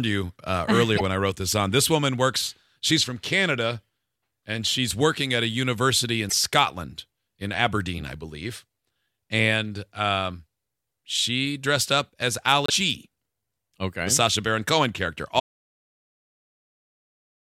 you uh, earlier when I wrote this on. This woman works. She's from Canada, and she's working at a university in Scotland, in Aberdeen, I believe. And um, she dressed up as Ali G. Okay, the Sacha Baron Cohen character, all normally,